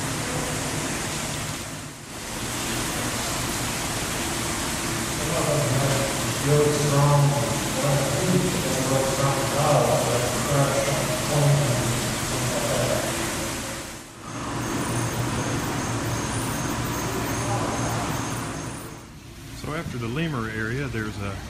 There's a